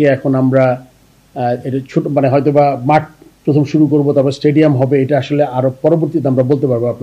এখন আমরা এটা ছোট মানে হয়তো বা মাঠ প্রথম শুরু করব তারপর স্টেডিয়াম হবে এটা আসলে আরও পরবর্তীতে আমরা বলতে পারবো